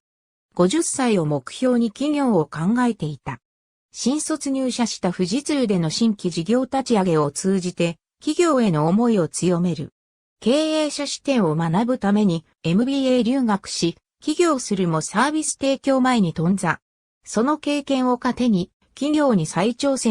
50歳を目標に企業を考えていた。新卒入社した富士通での新規事業立ち上げを通じて、企業への思いを強める。経営者視点を学ぶために MBA 留学し、起業するもサービス提供前に頓挫。その経験を糧に企業に再挑戦